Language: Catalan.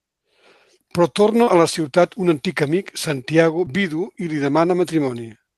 Però torna a la ciutat un antic amic, Santiago, vidu, i li demana matrimoni.